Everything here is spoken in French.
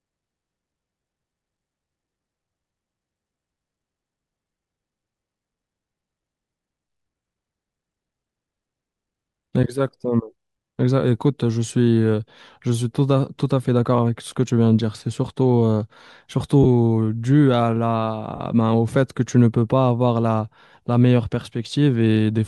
Exactement. Exa- Écoute, je suis, euh, je suis tout à, tout à fait d'accord avec ce que tu viens de dire. C'est surtout, euh, surtout dû à la, ben, au fait que tu ne peux pas avoir la, la meilleure perspective et des